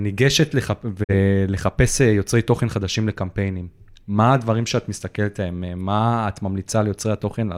ניגשת לחפ... ולחפש אה, יוצרי תוכן חדשים לקמפיינים, מה הדברים שאת מסתכלת עליהם? אה, מה את ממליצה ליוצרי התוכן